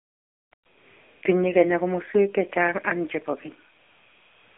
Tinyei kenya komosweek che chang and che bo keny.